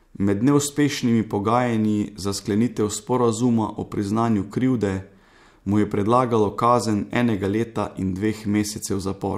Med neuspešnimi pogajanji za sklenitev sporazuma o priznanju krivde mu je predlagalo kazen enega leta in dveh mesecev zapora.